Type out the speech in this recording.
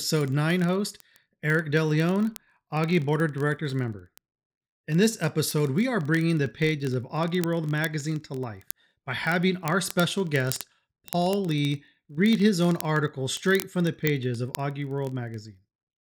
episode 9 host, Eric DeLeon, AUGI Board of Directors member. In this episode, we are bringing the pages of AUGIWorld magazine to life by having our special guest, Paul Li, read his own article straight from the pages of AUGIWorld magazine.